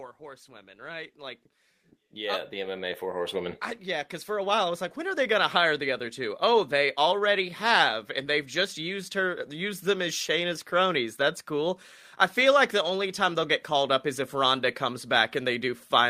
horsewomen, right? Like, yeah, uh, the MMA four horsewomen. I, yeah, because for a while I was like, when are they gonna hire the other two? Oh, they already have, and they've just used her, used them as Shayna's cronies. That's cool. I feel like the only time they'll get called up is if Ronda comes back and they do finally